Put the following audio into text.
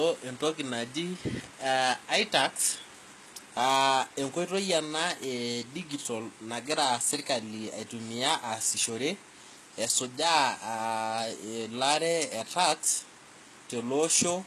entoki naji itax, enkoitoi ana dijitol nagira sirkali aitumiya aasishore esijuaa elaaew etaks, te ale osho,